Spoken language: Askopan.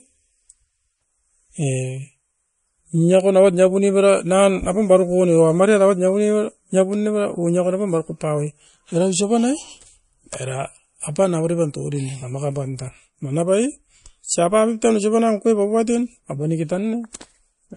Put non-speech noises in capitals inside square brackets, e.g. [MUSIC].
e, e miokonoit mioku nivera nan apum baroko niowa mariataut ne mani au, niapun neve u niakon kotam [NOISE] bakotaue. Era isop panai, era apan avere pan torin bakamaka pan tan, manap ai siapat itan siapanan kuibakoatin apaneke tan ne